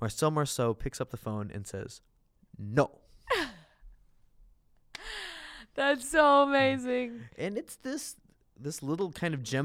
Marcel Marceau picks up the phone and says, "No." That's so amazing. And it's this this little kind of gem